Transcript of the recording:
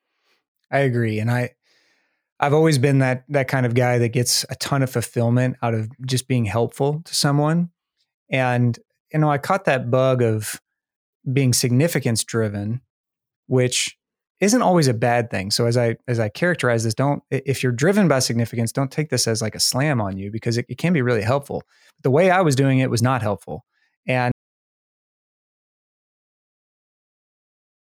I agree. And I, I've always been that that kind of guy that gets a ton of fulfillment out of just being helpful to someone. And you know, I caught that bug of being significance driven, which isn't always a bad thing. So as I as I characterize this, don't if you're driven by significance, don't take this as like a slam on you because it, it can be really helpful. the way I was doing it was not helpful. And